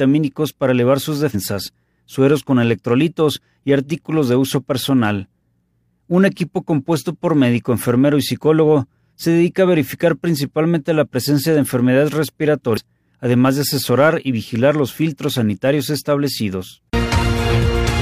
vitamínicos para elevar sus defensas, sueros con electrolitos y artículos de uso personal. Un equipo compuesto por médico, enfermero y psicólogo se dedica a verificar principalmente la presencia de enfermedades respiratorias, además de asesorar y vigilar los filtros sanitarios establecidos.